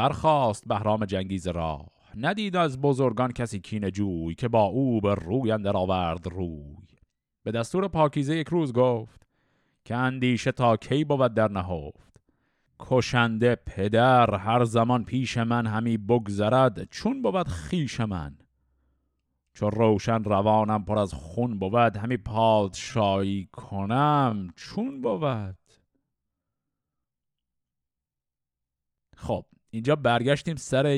برخاست بهرام جنگیز راه ندید از بزرگان کسی کین جوی که با او به روی اندر آورد روی به دستور پاکیزه یک روز گفت که اندیشه تا کی بود در نهفت کشنده پدر هر زمان پیش من همی بگذرد چون بود خیش من چون روشن روانم پر از خون بود همی پادشاهی کنم چون بود خب اینجا برگشتیم سر